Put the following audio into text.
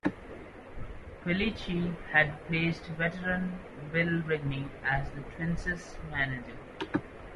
Quilici had replaced veteran Bill Rigney as the Twins' manager.